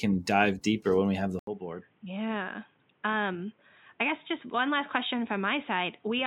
can dive deeper when we have the whole board. Yeah. Um, I guess just one last question from my side. We